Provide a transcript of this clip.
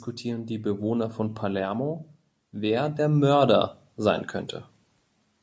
diskutieren die Bewohner von Palermo, wer der Mörder sein könnte.